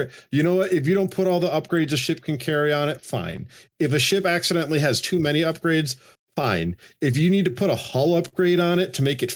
You know what? If you don't put all the upgrades a ship can carry on it, fine. If a ship accidentally has too many upgrades, fine. If you need to put a hull upgrade on it to make it